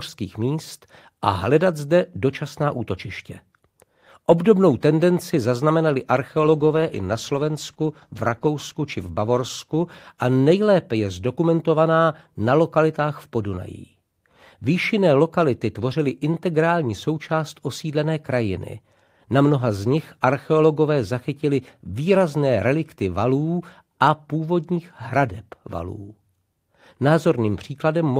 nadmořských míst a hledat zde dočasná útočiště. Obdobnou tendenci zaznamenali archeologové i na Slovensku, v Rakousku či v Bavorsku a nejlépe je zdokumentovaná na lokalitách v Podunají. Výšinné lokality tvořily integrální součást osídlené krajiny. Na mnoha z nich archeologové zachytili výrazné relikty valů a původních hradeb valů. Názorným příkladem